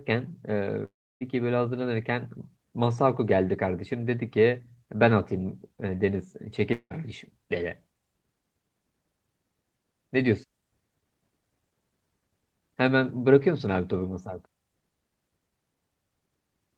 e, Friki böyle hazırlanırken Masako geldi kardeşim. Dedi ki ben atayım e, Deniz. Çekil kardeşim dedi. Ne diyorsun? Hemen bırakıyor musun abi topu Masako?